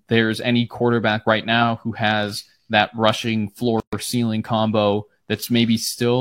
there's any quarterback right now who has that rushing floor ceiling combo that's maybe still